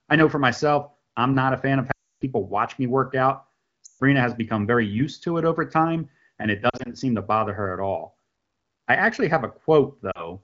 I know for myself, I'm not a fan of people watch me work out. Sabrina has become very used to it over time, and it doesn't seem to bother her at all. I actually have a quote, though,